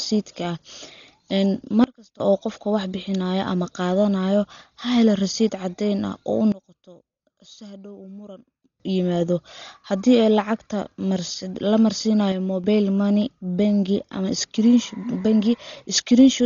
[cs[Receipt Mar kasta qofka wax bixinaya ama qaadanaya ha helo risid, si caddeyn u noqoto haddii muran yimaado. Haddii lacagta la marsiiyo mobile money ama bangi, screenshot